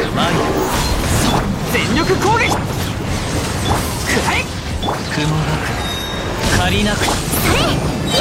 全力攻撃くらえ雲なく借りなくや